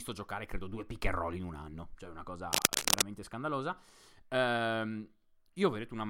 visto giocare credo due pick and roll in un anno, cioè una cosa veramente scandalosa. Ehm, io ho detto una